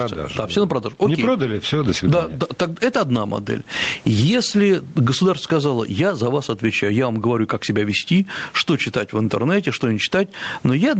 все на продажу, да, все да. на продажу. Окей. Не продали, все, до свидания. Да, да, так, это одна модель. Если государство сказало, я за вас отвечаю, я вам говорю, как себя вести, что читать в интернете, что не читать, но я